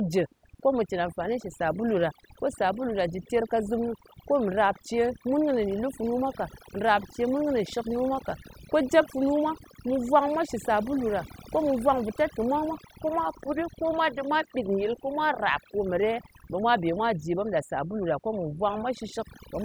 jɨ, ko mu cɨn amfani shɨ sabulu ɗa. Ko sabulu ɗa jɨ terkazɨmnu, ko nrap ce mun kɨnɨ nɗin lu funu mwa ka. Ko jep funu mwa, mu vwang mwa shɨ sabulu ɗa. Ko mu vwang futat kɨ mwa mwā, ko mwa put ɗɨ, ko mwa ɓit nyɨl, ko mwa ràp ko meɗe, ɓe mwa be mwa jì, ɓe mu ɗap sabulu ɗa, ko mu vwang mwa shɨshɨk